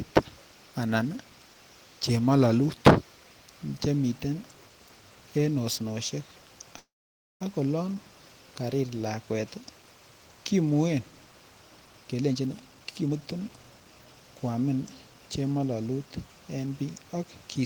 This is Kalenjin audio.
chemololut Che miten en osnosiek ak olon karir lakwet kimuen kelenjin kimutin koamin chemalalut en Bii ak